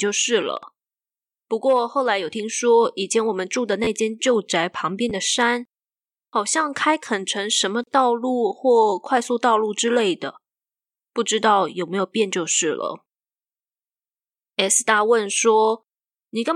就是了。不过后来有听说，以前我们住的那间旧宅旁边的山，好像开垦成什么道路或快速道路之类的，不知道有没有变就是了。S 大问说。你干